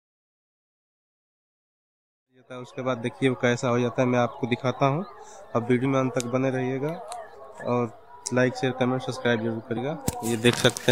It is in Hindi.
अगर वो जिस सारा रस निकल जाता है उसके बाद देखिए वो कैसा हो जाता है मैं आपको दिखाता हूँ अब वीडियो में अंत तक बने रहिएगा और लाइक शेयर कमेंट सब्सक्राइब जरूर करिएगा ये देख सकते